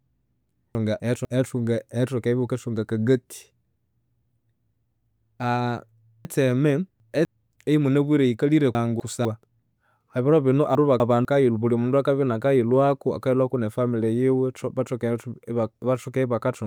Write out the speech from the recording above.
erithunga erithunga, erithoka eribya ighukendithunga akagati. Etseme eyamunabwire yikalire kusangwa ebiro bino abandu bulimundu akabya inakayilhwaku, akayilhwaku ne family yiwe bathoke erithunga bathoke eribya ibakathunga